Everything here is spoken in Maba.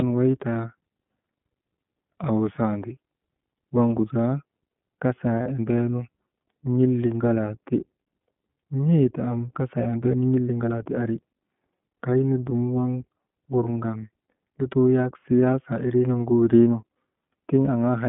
waytaa, awasandi, waŋgu jaa kasaa embeenu n̰iliŋalaa ti, n̰eeta am kasaa embeenu n̰iliŋalaa ti ari, kaynu dumnaanu waŋ wurŋan lutoo yak siyaasaa iriinuŋgu windrii nu tiŋ aŋaa